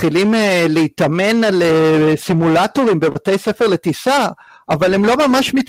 אה, להתאמן על אה, סימולטורים בבתי ספר לטיסה, אבל הם לא ממש